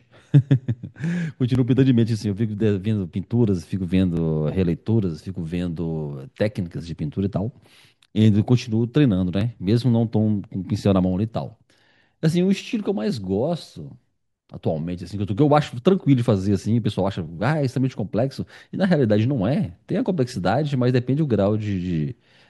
Continuo pintando de mente assim. Eu fico de- vendo pinturas, fico vendo releituras, fico vendo técnicas de pintura e tal. E ainda continuo treinando, né? Mesmo não tão com o pincel na mão ali e tal. Assim, o estilo que eu mais gosto atualmente, assim, que eu, tô- que eu acho tranquilo de fazer, assim, o pessoal acha, ah, é extremamente complexo, e na realidade não é. Tem a complexidade, mas depende do grau de, de,